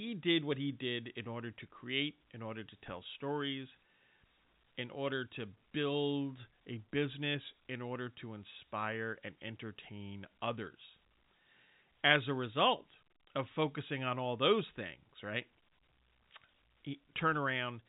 did what he did in order to create, in order to tell stories, in order to build a business, in order to inspire and entertain others. As a result of focusing on all those things, right? He, turnaround